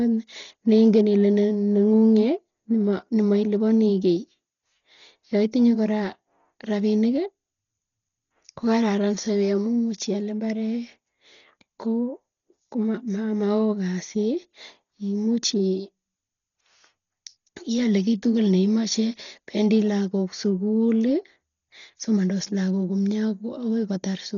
koneingen ile ne neng'uung'e nema nemailipanii kiiy, yaitinye kora rapiniki kokararan sapee amuu muuch ial imbaree koo komao kasii imuchii iale kiy tukul neimache pendi lagook sukuli, somandos lagook komie akoi kotar